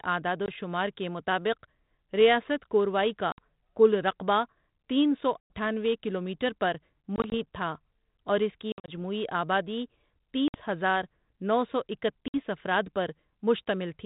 اعداد و شمار کے مطابق ریاست کوروائی کا کل رقبہ تین سو اٹھانوے کلومیٹر پر محیط تھا اور اس کی مجموعی آبادی تیس ہزار نو سو اکتیس افراد پر مشتمل